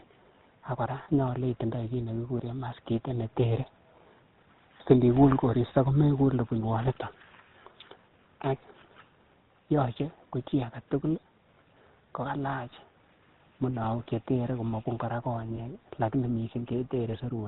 kora nyalu itindai kit nekikuren maskit netere sindibure komekule buiwaniton yache ko chi agetugul ih kokalach munaok cheter simabun konyek alaini missing ketere serunek